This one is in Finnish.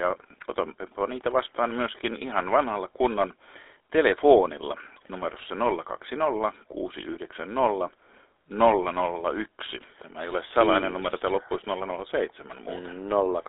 ja otamme niitä vastaan myöskin ihan vanhalla kunnon telefonilla numerossa 020 690 001. Tämä ei ole siis salainen siis. numero, tämä loppuisi 007 muuten.